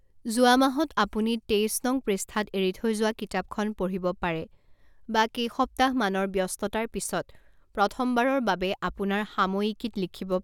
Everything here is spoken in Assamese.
যোৱা মাহত আপুনি তেইছ নং পৃষ্ঠাত এৰি থৈ যোৱা কিতাপখন পঢ়িব পাৰে বা কেইসপ্তাহমানৰ ব্যস্ততাৰ পিছত প্ৰথমবাৰৰ বাবে আপোনাৰ সাময়িকীত লিখিব